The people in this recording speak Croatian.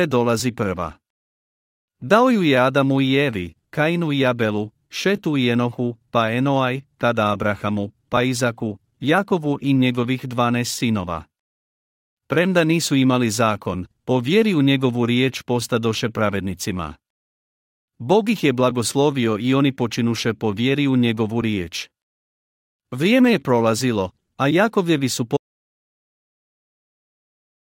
dolazi prva. Dao ju je Adamu i Evi, Kainu i Abelu, Šetu i Enohu, pa Enoaj, tada Abrahamu, pa Izaku, Jakovu i njegovih dvanaest sinova. Premda nisu imali zakon, po vjeri u njegovu riječ postadoše pravednicima. Bog ih je blagoslovio i oni počinuše po vjeri u njegovu riječ. Vrijeme je prolazilo, a Jakovljevi su